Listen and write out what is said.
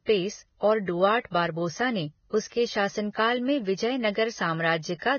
pace और Duarte Barbosa ने उसके शासनकाल में विजयनगर साम्राज्य का